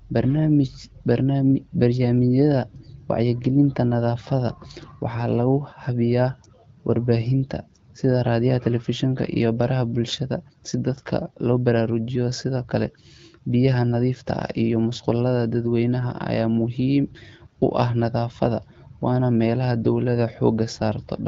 barnamijka wacyagilinta nadaafadda waaxa lagu hubiya sidhaa radiyaha Television baraha bulshada si dadka lo burarujiyo sidhoo kale biyaha nadiifta iyo musqulaha daad weynaha aya muhim u ah nafaadda waa melha dawlada xooga sarto